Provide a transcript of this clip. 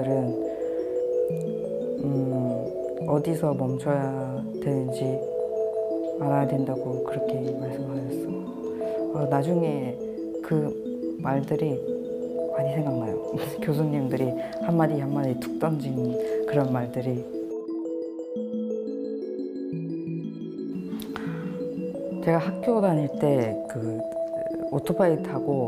사람들은 음, 어디서 멈춰야 되는지 알아야 된다고 그렇게 말씀하셨어. 어, 나중에 그 말들이 많이 생각나요. 교수님들이 한마디 한마디 툭 던진 그런 말들이 제가 학교 다닐 때 그 오토바이 타고